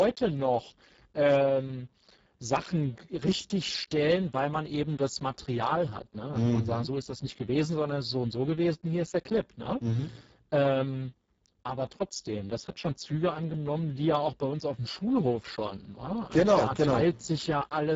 heute noch ähm, Sachen richtig stellen, weil man eben das Material hat, ne? Mhm. Kann man mhm. sagen, so ist das nicht gewesen, sondern es ist so und so gewesen, hier ist der Clip, ne? Mhm. Ähm, aber trotzdem, das hat schon Züge angenommen, die ja auch bei uns auf dem Schulhof schon. Ne? Also genau, da genau. teilt sich ja alles